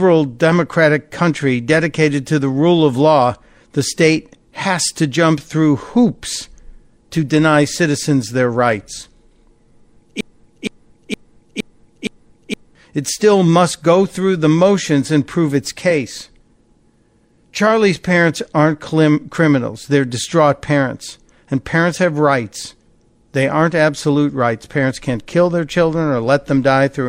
democratic country dedicated to the rule of law, the state has to jump through hoops to deny citizens their rights. it still must go through the motions and prove its case. Charlie's parents aren't clim- criminals, they're distraught parents. And parents have rights. They aren't absolute rights. Parents can't kill their children or let them die through